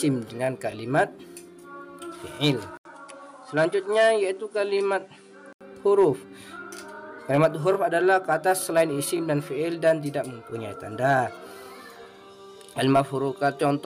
dengan kalimat fi'il. Selanjutnya yaitu kalimat huruf. Kalimat huruf adalah kata selain isim dan fi'il dan tidak mempunyai tanda al mafruka contoh